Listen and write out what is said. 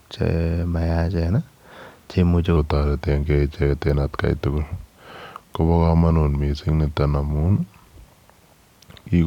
cheimuuch kotareteen kei ichegeet en at Kai tugul koba kamanuut missing nitoon amuun ii